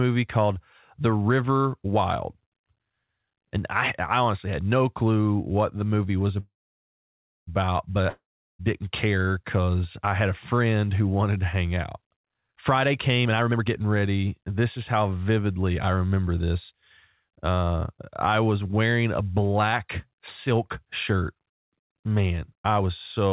movie called The River Wild. And I, I honestly had no clue what the movie was about, but didn't care because I had a friend who wanted to hang out. Friday came and I remember getting ready. This is how vividly I remember this. Uh, I was wearing a black silk shirt. Man, I was so